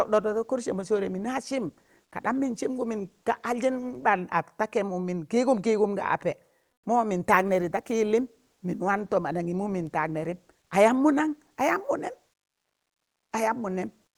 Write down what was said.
ɗọdọk da kọrse, mọ sọọre mịnị wọ sịm kanɗam mịn sịmgụ mịn halzịn ɓan ap ta kemụ mịn kịịgụm kịịgụm ka ape, mọ mịn tag nerị ta kị yịllịm mịn wan tọm anangịmụ mịn tag nerịm ayammụ nang? ayammụ nem. Ayammu nem.